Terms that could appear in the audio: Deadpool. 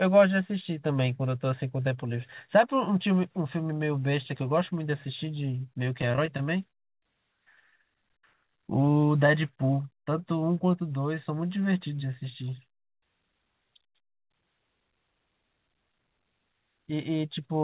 eu gosto de assistir também quando eu tô assim com o tempo livre. Sabe um, um filme, um filme meio besta que eu gosto muito de assistir de meio que herói também? O Deadpool, tanto um quanto dois, são muito divertidos de assistir. E, e, tipo,